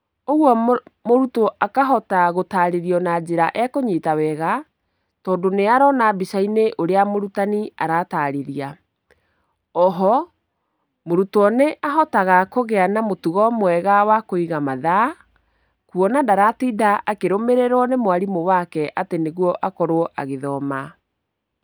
ũguo mũrũtwo akahota gũtarĩrio na njĩra ekũnyita wega, tondũ nĩarona mbica-inĩ ũrĩa mũrutani aratarĩria. Oho, mũrutwo nĩahotaga kũgĩa na mũtugo mwega wa kũiga mathaa kuona ndaratinda akĩrũmĩrĩrwo nĩ mwarimũ wake atĩ nĩguo akorwo agĩthoma.